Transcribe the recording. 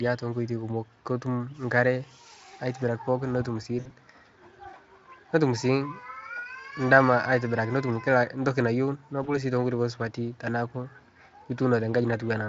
too nkoitoi kumok, ketum nkare aitibiraki pookin, netum sii netum sii endama aitibiraki netum kila netum entoki nayeu nebulu sii too nkulupok supati tenaaku ituuno tenkaji natiu enaa